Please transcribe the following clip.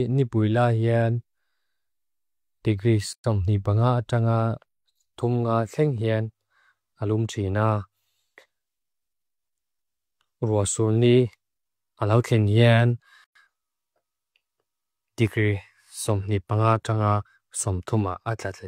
nipuy la hyen digri som nipanga atanga thum nga kling hyen alum trina. Ruasulni alaw ken hyen digri som nipanga atanga som thum nga atlanta